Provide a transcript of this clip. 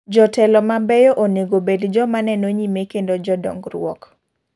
Jotelo mabeyo onego bed joma neno nyime kendo jo dongruok.